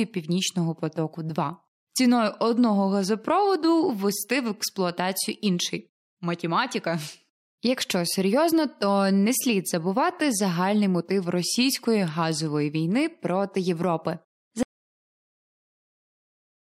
північного потоку 2 ціною одного газопроводу ввести в експлуатацію інший. Математика. Якщо серйозно, то не слід забувати загальний мотив російської газової війни проти Європи,